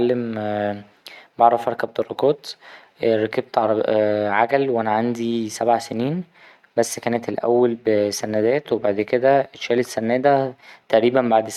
أتعلم ـ بعرف أركب دراجات، ركبت عجل وأنا عندي سبع سنين، بس كانت الأول بسندات وبعد كده اتشالت سناده تقريبا بعد